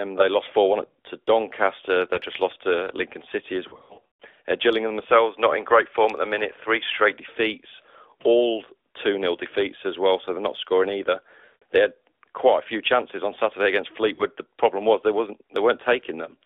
they lost 4 1 to Doncaster. They just lost to Lincoln City as well. Uh, Gillingham themselves not in great form at the minute. Three straight defeats, all 2 0 defeats as well, so they're not scoring either. They had quite a few chances on Saturday against Fleetwood. The problem was they, wasn't, they weren't taking them.